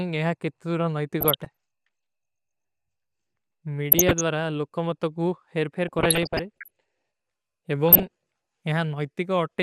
ଯହାଁ କିତ୍ତୁରା ନଯତିକ ଅଟ ହୈ। ମୀଡିଯା ଦ୍ଵାରା ଲୋଗ କୋ ମତୋ କୁଛ ହେରଫେର କରା ଜାଈ ପାରେ ଏବଂଗ ଯହାଁ ନଯତିକ ଅଟ